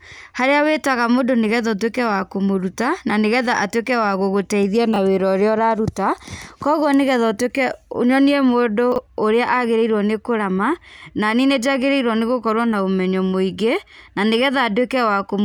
harĩa wĩtaga mũndũ nĩgetha ũtwĩke wa kũmũruta, nanĩgetha atwĩke wa gũgũteithia na wĩra úrĩa ũraruta, koguo nĩgetha ũtwĩke o nyonie mũndũ ũrĩa agĩrĩirwo nĩ kũrama, nanii nĩnjagĩrĩirwo nĩgũkorwo nomenyo mũingĩ, nanĩgetha ndwĩke wa